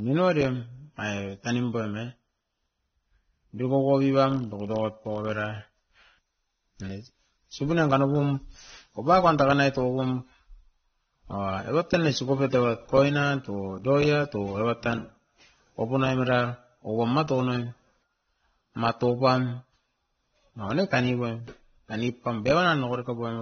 minoriam aio tanim poim e, diwowoki pan tokotokot poi avera ais sukunan kanupum popiakon takunai tokopum owa evat tan ai isop atut evat koinan tou, doiat tou, evat tan kopun avera owa matou noin natupam mawa ni kanipoim ani pam biona noke diki painoi.